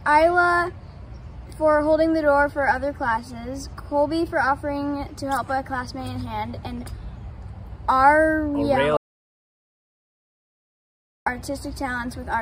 Isla for holding the door for other classes, Colby for offering to help a classmate in hand, and Aurelia, Aurelia. artistic talents with our